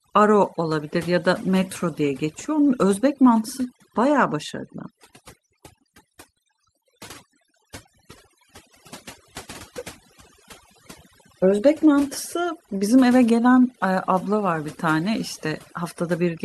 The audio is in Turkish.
Aro olabilir ya da Metro diye geçiyor. Onun Özbek mantısı bayağı başarılı. Özbek mantısı bizim eve gelen e, abla var bir tane işte haftada bir